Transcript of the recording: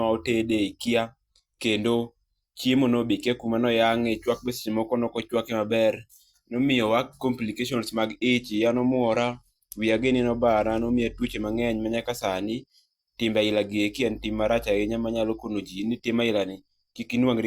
ma otede ikia kendo chiemono be ikia kumano yange' chwak bende seche moko be ne okochwake be maber, nomiyowa complications mag ich, iyanomwora, wiyagini ne obara nomiya twoche mangeny manyaka sani timbe ailagi eki en tim marach ahinya manyalo konoji en ni tim ahilani ni kik inwang'ri